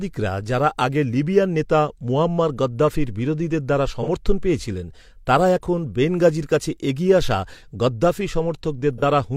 যারা আগে লিবিয়ার নেতা মুয়াম্মার গাদ্দাফির বিরোধীদের দ্বারা সমর্থন পেয়েছিলেন, তারা এখন বেনগাজির কাছে এগিয়ে আসা গাদ্দাফি সমর্থকদের দ্বারা